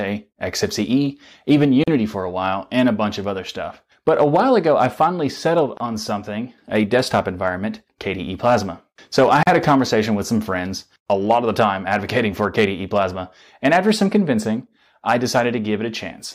XFCE, even Unity for a while, and a bunch of other stuff. But a while ago, I finally settled on something, a desktop environment, KDE Plasma. So I had a conversation with some friends, a lot of the time advocating for KDE Plasma, and after some convincing, I decided to give it a chance.